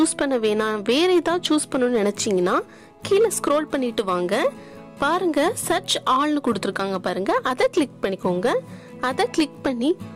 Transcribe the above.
choose பண்ண வேணாம் வேறு ஏதாவது சூஸ் பண்ணணும்னு நினச்சிங்கன்னா கீழே ஸ்க்ரோல் பண்ணிட்டு வாங்க பாருங்கள் சர்ச் ஆள்னு கொடுத்துருக்காங்க பாருங்கள் அதை கிளிக் பண்ணிக்கோங்க அதை கிளிக் பண்ணி